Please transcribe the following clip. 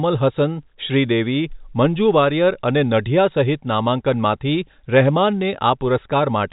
કમલ હસન, શ્રીદેવી, મંજૂ વારિયર અને નઢિયા સહિત નામાંકનમાંથી રહેમાનને આ પુરસ્કાર માટે